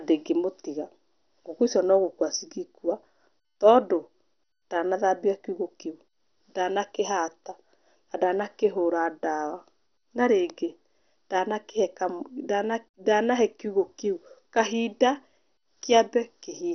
ndĩngĩmũtiga. Ngũkũ icio no gũkua cingĩkua, tondũ ndanathambia kiugũ kĩu, ndanakĩhata na ndanakĩhũra ndawa. Na, rĩngĩ ndanakĩhe ndanahe kiugũ kĩu kahinda kĩambe